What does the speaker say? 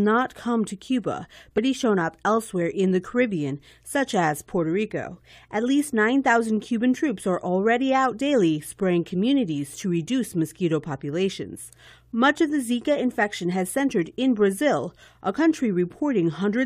not come to Cuba, already shown up elsewhere in the Caribbean, such as Puerto Rico. At least 9,000 Cuban troops are already out daily spraying communities to reduce mosquito populations. Much of the Zika infection has centered in Brazil, a country reporting hundreds